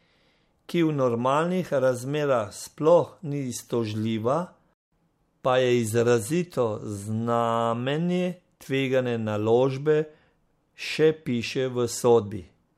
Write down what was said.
ki v normalnih razmerah sploh ni iztožljiva, pa je izrazito znamenje tvegane naložbe, še piše v sodbi.